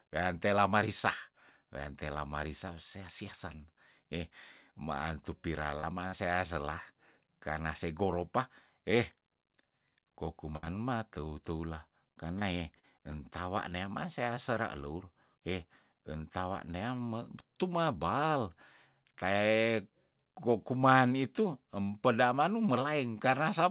wea ntela marisa wean tela marisa sea siasen we maantu pirala maasea sela karna se goropa eh ko kuman mateu teu la karna ye entawa neama sea sera leur heh entawa neam me tumabal kayaet gokuman itu emepeda manu me laeng karna